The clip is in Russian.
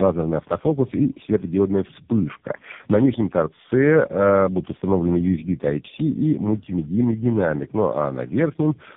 лазерный автофокус и светодиодная вспышка. На нижнем торце а, будут установлены USB Type-C и мультимедийный динамик. Ну а на верхнем